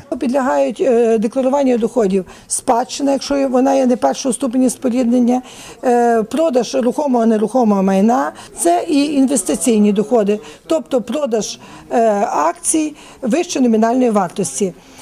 підлягають е, декларуванню доходів спадщина, якщо вона є не першого ступені споріднення, е, продаж рухомого нерухомого майна, це і інвестиційні доходи, тобто продаж е, акцій вищої номінальної вартості